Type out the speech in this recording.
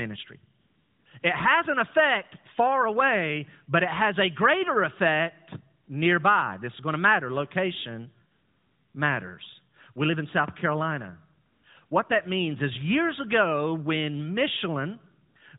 ministry, it has an effect far away, but it has a greater effect nearby. This is going to matter. Location matters. We live in South Carolina. What that means is years ago, when Michelin,